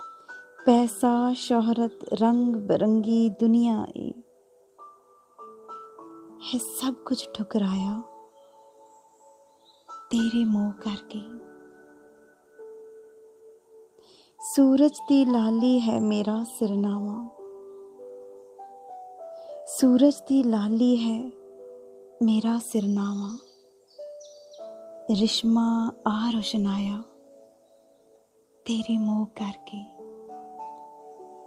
ਪੈਸਾ ਸ਼ੋਹਰਤ ਰੰਗ ਬਰੰਗੀ ਦੁਨੀਆ ਏ है सब कुछ ठुकराया तेरे मोह करके सूरज दी लाली है मेरा सिरनामा सूरज दी लाली है मेरा सिरनामा रिश्मा आ रोशनाया तेरे मोह करके